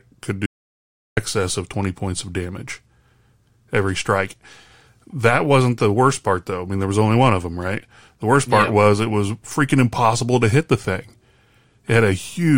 could excess of 20 points of damage every strike. That wasn't the worst part, though. I mean, there was only one of them, right? The worst part yeah. was it was freaking impossible to hit the thing. It had a huge